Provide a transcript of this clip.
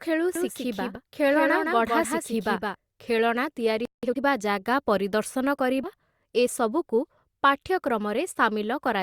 ଖେଳୁ ଶିଖିବା, ଖେଳଣା ଗଢ଼ା ଶିଖିବା, ଖେଳଣା ତିଆରି ହେଉଥିବା ଜାଗା ପରିଦର୍ଶନ କରିବା, ଏ ସବୁକୁ ପାଠ୍ୟକ୍ରମରେ ସାମିଲ